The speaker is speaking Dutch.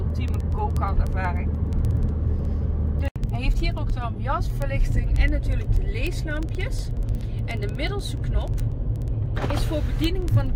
ultieme go-kart ervaring. Jasverlichting en natuurlijk de leeslampjes. En de middelste knop is voor bediening van het